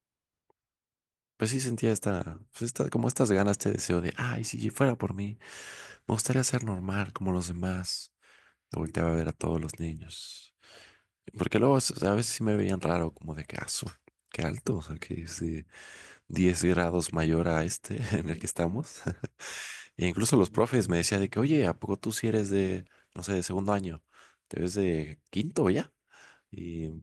pues sí sentía esta, pues esta, como estas ganas, este deseo de, ay, si fuera por mí, me gustaría ser normal como los demás. Me volteaba a ver a todos los niños. Porque luego o sea, a veces sí me veían raro, como de que, "Ah, qué alto, o sea, que es de 10 grados mayor a este en el que estamos. E incluso los profes me decían de que, oye, ¿a poco tú si eres de, no sé, de segundo año? ¿Te ves de quinto ya? Y,